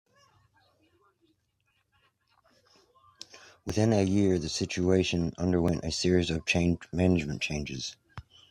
Within a year, the station underwent a series of management changes.